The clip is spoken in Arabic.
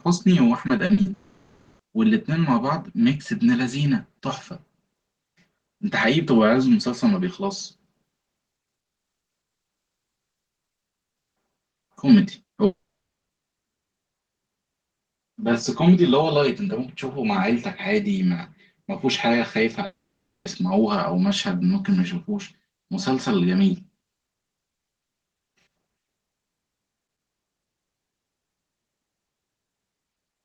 حسني وأحمد أمين والاتنين مع بعض ميكس ابن لذينة تحفة أنت حقيقي بتبقى عايز المسلسل ما بيخلص كوميدي هو بس كوميدي اللي هو لايت أنت ممكن تشوفه مع عيلتك عادي ما ما فيهوش حاجة خايف عليهم يسمعوها أو مشهد ممكن ما يشوفوش مسلسل جميل